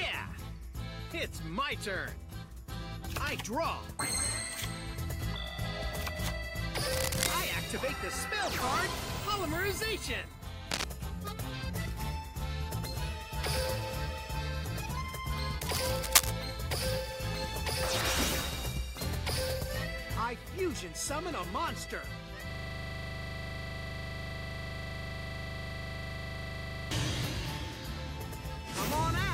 yeah! It's my turn. I draw. activate the spell card, Polymerization! I fusion summon a monster! Come on out,